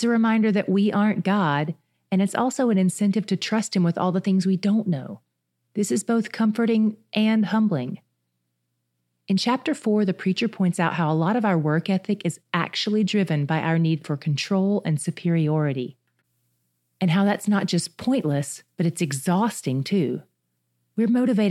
a reminder that we aren't God, and it's also an incentive to trust Him with all the things we don't know. This is both comforting and humbling. In chapter 4, the preacher points out how a lot of our work ethic is actually driven by our need for control and superiority, and how that's not just pointless, but it's exhausting too. We're motivated